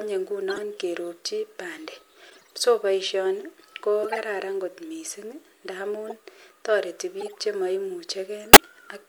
konye ngunon keropchi pandek. So boishoni ko kararan kot missingi ngamun toreti bik chemoimuchegee ak